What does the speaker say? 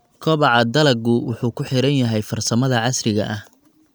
Kobaca dalaggu wuxuu ku xiran yahay farsamada casriga ah.